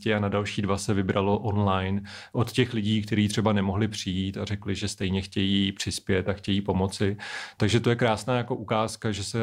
a na další dva se vybralo online od těch lidí, kteří třeba nemohli přijít a řekli, že stejně chtějí přispět a chtějí pomoci. Takže to je krásná jako ukázka, že se